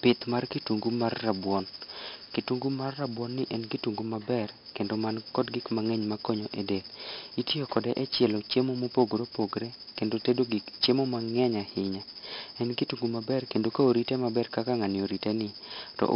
Pith mar kitungu mar rabuon, kitungu mar rabuonni en kitungu maber ,kendo man kod gikmang'eny makonyo e del, itiyo kode e chielo chiemo mopogore opogore, kendo tedo gik chiemo mang'eny ahinya, en kitungu maber kendo ka orite maber kaka ng'ani oriteni ,